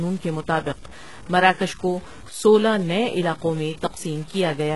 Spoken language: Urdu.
قانون کے مطابق مراکش کو سولہ نۓ علاقوں میں تقسیم کیا گیا